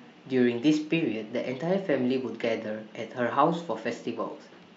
during this period the entire family would gather at her house for festivals